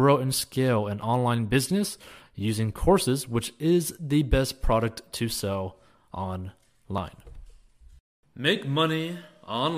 grow and scale an online business using courses, which is the best product to sell online. Make money